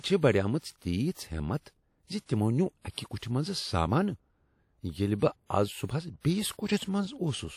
چھےٚ بڑیمٕژ تیٖژ ہمت زِ تمو نیوٗو اکہ کٹھِ منٛزٕ سامانہٕ ییٚلہ بہٕ بہٕ از صبحس بیٚیس کٹھس منٛز اوسس۔